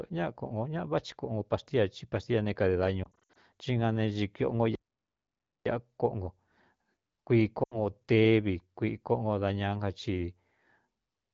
ñá koꞌono ñ vá thi koꞌono paxtia i paxtia ne kade dañu chi nga ne xiꞌkiꞌo ngó iꞌa kóꞌo nko kui koꞌono tevi kui koꞌo no da ña á nja